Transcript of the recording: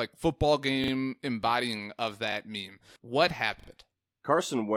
like football game embodying of that meme. What happened? Carson